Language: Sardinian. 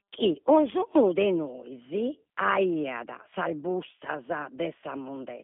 Chi 'onzunu de nois aiat sas bustas de sa mondezza,